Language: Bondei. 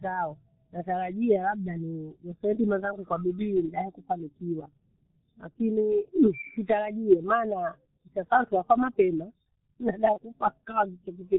ethao natarajia labda nii nishetu mwenzangu kwa bidii daya kufanikiwa. Lakinii sitarajie maana sasa watu wafwa mapema baada ya kufa kaya michepuke